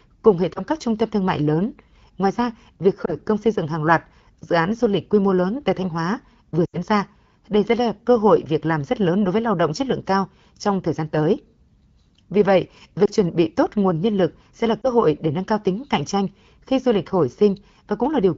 cùng hệ thống các trung tâm thương mại lớn. Ngoài ra, việc khởi công xây dựng hàng loạt dự án du lịch quy mô lớn tại Thanh Hóa vừa diễn ra. Đây sẽ là cơ hội việc làm rất lớn đối với lao động chất lượng cao trong thời gian tới. Vì vậy, việc chuẩn bị tốt nguồn nhân lực sẽ là cơ hội để nâng cao tính cạnh tranh khi du lịch hồi sinh và cũng là điều